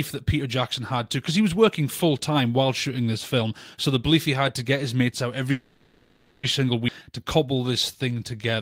that Peter Jackson had to? Because he was working full time while shooting this film, so the belief he had to get his mates out every single to cobble this thing together.